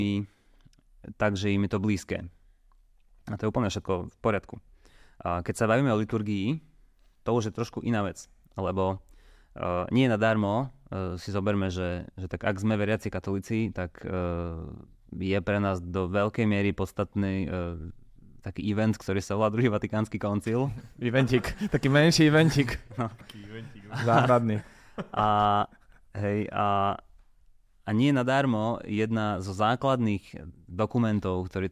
takže im je to blízke. A to je úplne všetko v poriadku. A keď sa bavíme o liturgii, to už je trošku iná vec, lebo uh, nie nadarmo uh, si zoberme, že, že tak ak sme veriaci katolíci, tak uh, je pre nás do veľkej miery podstatný uh, taký event, ktorý sa volá druhý Vatikánsky koncil. Eventik, taký menší eventik. No. Taký eventik. No. Záhradný. A, hej, a a nie nadarmo jedna zo základných dokumentov, ktorý